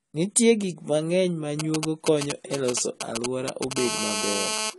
Nitie gik mang'eny ma nyuogi konyo e loso alwora obed maber.